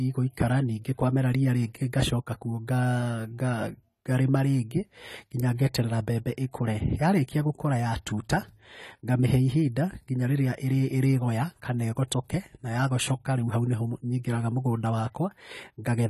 igũikara ningĩ kwamera ria rĩngĩ ngacoka kwo nga ngaa ngarĩma rĩngĩ, nginya ngeterera mbembe ĩkure. Yarĩkia gũkũra yatuta, ngamĩhe ihinda nginya rĩrĩa ĩrĩ ĩrĩgoya kana igotoke na yagocoka rĩu hau nĩho nyingĩraga mũgũnda wakwa, ngagetha